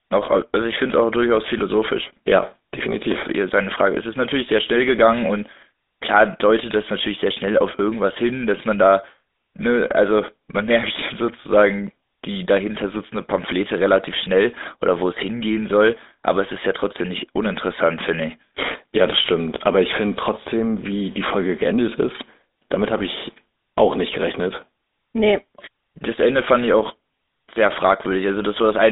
Auch, also ich finde es auch durchaus philosophisch. Ja, Definitiv. Auf seine Frage. Es ist natürlich sehr schnell gegangen und klar deutet das natürlich sehr schnell auf irgendwas hin, dass man da, ne, also man merkt sozusagen die dahinter sitzende Pamphlete relativ schnell oder wo es hingehen soll, aber es ist ja trotzdem nicht uninteressant, finde ich. Ja, das stimmt. Aber ich finde trotzdem, wie die Folge geendet ist, damit habe ich auch nicht gerechnet. Nee. Das Ende fand ich auch sehr fragwürdig. Also das war das